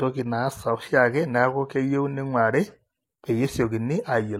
naasa oshiaake neaku keyieu neing'urari peyie esiokini aayiolou